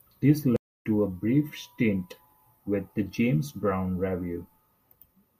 This led to a brief stint with The James Brown Revue.